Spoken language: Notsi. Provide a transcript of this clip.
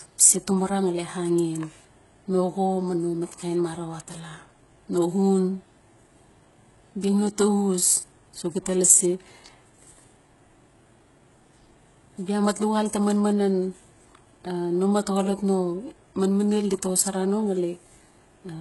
se tumara ngali axen, no xo ma no matkain mara, no in bia no ta us, so gita lasi bia mat luxal ta manman lan a no mat xolot no manmanel dita xosora no ngali